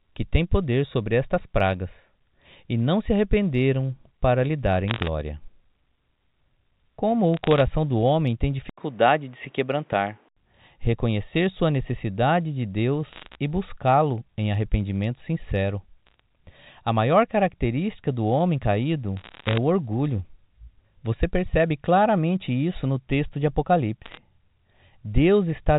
que tem poder sobre estas pragas, e não se arrependeram para lhe darem glória. Como o coração do homem tem dificuldade de se quebrantar, reconhecer sua necessidade de Deus e buscá-lo em arrependimento sincero. A maior característica do homem caído é o orgulho. Você percebe claramente isso no texto de Apocalipse. Deus está